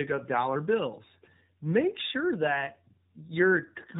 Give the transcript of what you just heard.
pick up dollar bills. Make sure that your